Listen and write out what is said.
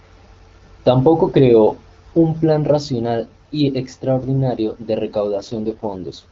Tampoco creó un plan racional y extraordinario de recaudación de fondos.